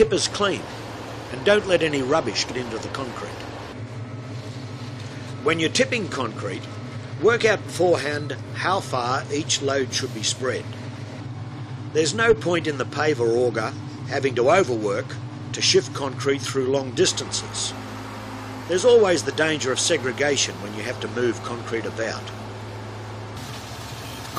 tippers clean and don't let any rubbish get into the concrete. When you're tipping concrete, Work out beforehand how far each load should be spread. There's no point in the paver auger having to overwork to shift concrete through long distances. There's always the danger of segregation when you have to move concrete about.